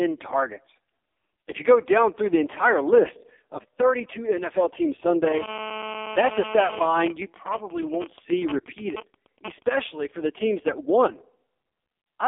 targets. If you go down through the entire list of 32 NFL teams Sunday, that's a stat line you probably won't see repeated, especially for the teams that won. I